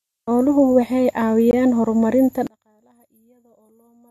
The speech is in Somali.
Xooluhu waxay caawiyaan horumarinta dhaqaalaha iyada oo loo